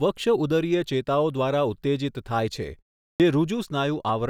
વક્ષઉદરીય ચેતાઓ દ્વારા ઉત્તેજિત થાય છે જે ઋજુસ્નાયુ